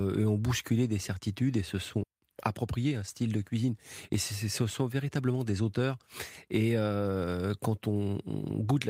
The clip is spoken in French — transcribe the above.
ont bousculé des certitudes et se sont appropriés un style de cuisine. Et ce sont véritablement des auteurs. Et euh, quand on, goûte